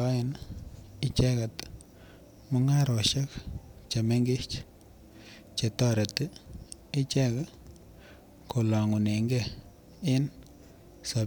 icheket mungaroshek chemengech chetoreti ichek kii kolongunegee en